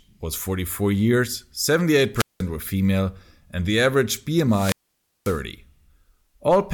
was 44 years, 78% were female, and the average BMI 30. All